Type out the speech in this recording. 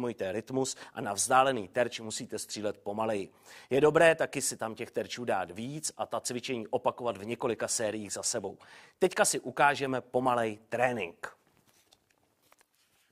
rytmus a na vzdálený terč musíte střílet pomaleji. Je dobré taky si tam těch terčů dát víc a ta cvičení opakovat v několika sériích za sebou. Teďka si ukážeme pomalej trénink.